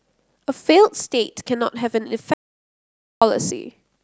a failed state cannot have an effective policy